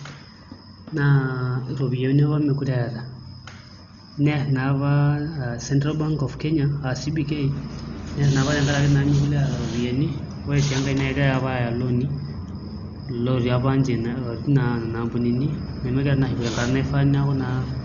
naa iropiyiani apa meekure eeta neerr naa apa Central Bank of Kenya aa CBK, nerr naa pa tenkaraki meekure eeta iropiyiani, ore sii enkae naa kegirai apa aaya ilooni, ilooni apa ninche naishorita nkampunini nemegirai naa aashuku tenkata nafaa neeku naa